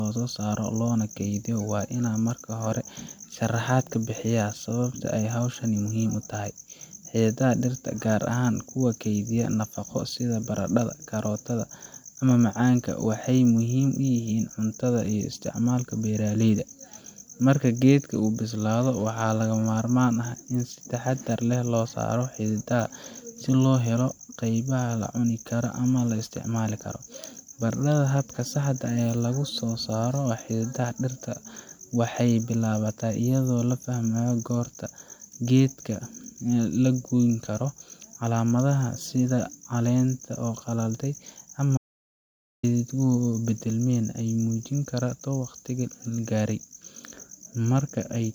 loo saaro loona kaydiyo, waa inaad marka hore sharaxaad ka bixisaa sababta ay hawshani muhiim u tahay. Xididdada dhirta, gaar ahaan kuwa kaydiya nafaqo sida baradhada, karootada ama macaanka, waxay muhiim u yihiin cuntada iyo isticmaalka beeraleyda. Marka geedkan uu bislaado, waxaa lagama maarmaan ah in si taxaddar leh loo saaro xididdada si loo helo qaybaha la cuni karo ama la isticmaali karo. Barashada habka saxda ah ee laga soo saaro xididdada dhirta waxay bilaabataa iyadoo la fahmo goorta geedka la goyn karo. Calaamadaha sida caleenta oo qalalay ama xididku is beddelmen ayaa muujin kara in waqtigu gaaray. Marka ay